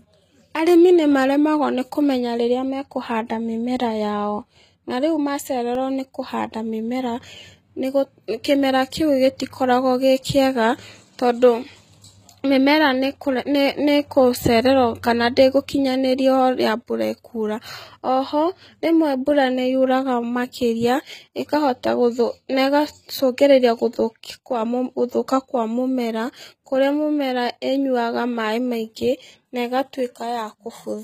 Arĩmi nĩmaremagwo nĩkũmenya rĩrĩa mekũhanda mĩmera yao, na rĩu macererwo nĩkũhanda mĩmera nĩgũ, kĩmera kĩu gĩtikoragwo gĩ kĩega, tondũ mĩmera nĩkũ nĩkũcererwo kana ndĩgũkinyanĩria ũrĩa mbura ĩkura, oho, rĩmwe mbura nĩyuraga makĩria, ĩkahota gũthũ negacũngĩrĩria gũthũkia kwa gũthũka kwa mũmera, kũrĩa mĩmera ĩnyuaga maĩ maingĩ, negatwĩka ya kũbutha.